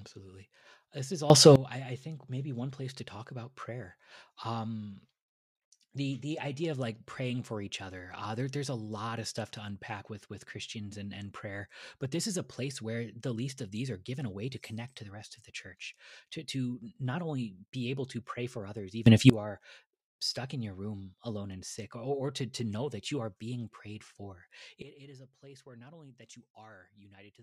Absolutely, this is also I, I, think maybe one place to talk about prayer. Um, the the idea of like praying for each other. Uh, there, there's a lot of stuff to unpack with with Christians and and prayer, but this is a place where the least of these are given away to connect to the rest of the church, to to not only be able to pray for others, even if you are stuck in your room alone and sick or, or to, to know that you are being prayed for it, it is a place where not only that you are united to